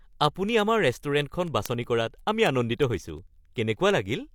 আপুনি আমাৰ ৰেষ্টুৰেণ্টখন বাছনি কৰাত আমি আনন্দিত হৈছো। কেনেকুৱা লাগিল? (ৰেষ্টুৰেণ্ট মেনেজাৰ)